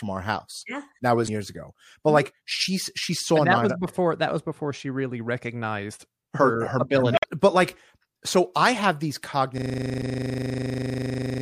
from our house. Yeah, that was years ago. But mm. like she she saw and that was before that was before she really recognized her her, her ability. but, but like so I have these cognitive